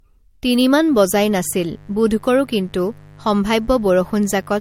তিনিমান বজাই নাছিল বোধকৰো কিন্তু সম্ভাব্য বৰষুণজাকত